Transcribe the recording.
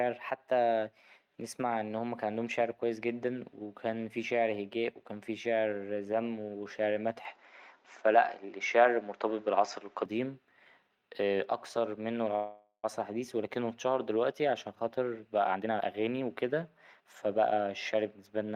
حتى نسمع إن هما كان عندهم شعر كويس جدا وكان فيه شعر هجاء وكان في شعر ذم وشعر مدح فا لا الشعر مرتبط بالعصر القديم أكثر من العصر الحديث ولكنه أتشهر دلوقتي عشان خاطر بقي عندنا أغاني وكده فا بقى الشعر بالنسبالنا